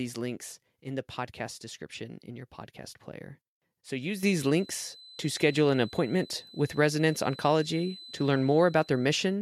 these links in the podcast description in your podcast player. So use these links to schedule an appointment with Resonance Oncology to learn more about their mission